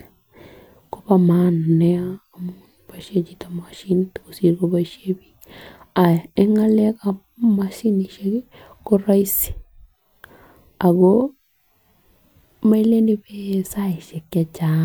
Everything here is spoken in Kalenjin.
kobo maanan Nia amun boishoni chito moshinit kosir bik, en ngalekab moshinishek ko roisi melen ibe saishek chechang